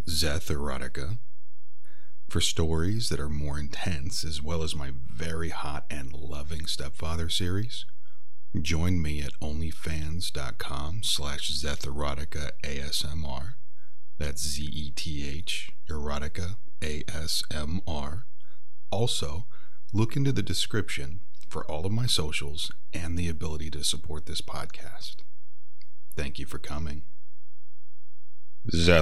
Zeth Erotica, for stories that are more intense, as well as my very hot and loving stepfather series. Join me at onlyfans.com slash zetherotica ASMR. That's Z-E-T-H, erotica, ASMR. Also, look into the description for all of my socials and the ability to support this podcast. Thank you for coming.